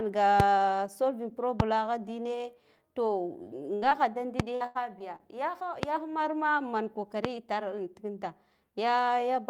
mangaa solving problem gha dine to nga ha da did gaha biya yahau, yahamar ma imman ko kari itar in tikinda ya ya